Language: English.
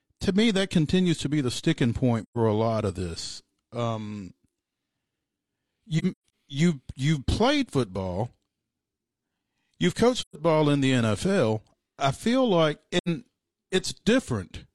to me, that continues to be the sticking point for a lot of this. Um, you you you've played football. You've coached football in the NFL. I feel like, and it's different,